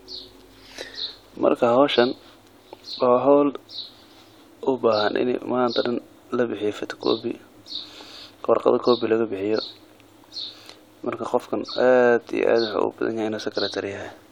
marka howshaan wa howl ubahan inii manta dan labixiyo photocopy warqada kobi lagabixiyo marka aad iyo aad uogyahay in uu secretary yahay.